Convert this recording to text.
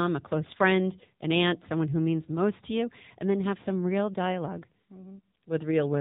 a close friend, an aunt, someone who means the most to you, and then have some real dialog mm-hmm with real